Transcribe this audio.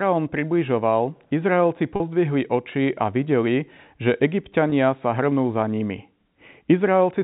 faraón približoval, Izraelci pozdvihli oči a videli, že egyptiania sa hrnú za nimi. Izraelci